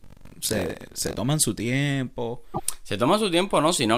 se, toman su tiempo. Se toman su tiempo, no, sino